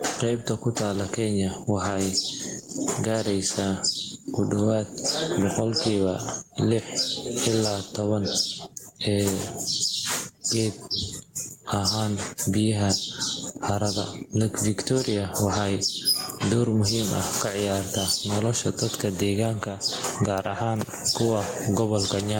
Qaybta ku taalla Kenya waxay gaaraysaa ku dhowaad boqolkiiba lix iyo toban ee guud ahaan biyaha harada. Lake Victoria waxay door muhiim ah ka ciyaartaa nolosha dadka deegaanka gaar ahaan kuwa gobolka